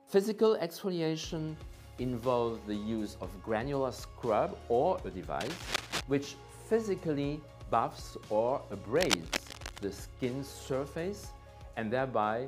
Physical exfoliation involves the use of granular scrub or a device which physically buffs or abrades the skin surface and thereby